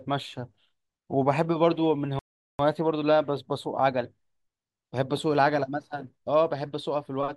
اتمشى وبحب برضو من هواياتي برضو اللي انا بس بسوق عجل بحب اسوق العجله مثلا اه بحب اسوقها في الوقت